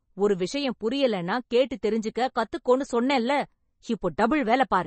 ஒரு விஷயம் புரியலன்னா கேட்டுத் தெரிஞ்சுக்க கத்துக்கோன்னு சொன்னேன்ல? இப்போ டபுள் வேலை, பாரு!